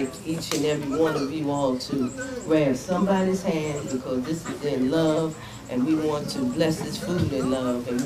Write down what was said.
each and every one of you all to grab somebody's hand because this is in love, and we want to bless this food in love, and